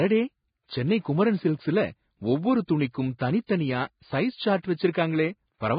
அடடே! சென்னை குமரன் சில்க்ஸ்ல ஒவ்வொரு துணிக்கும் தனித்தனியா சைஸ் சார்ட் வச்சிருக்காங்களே,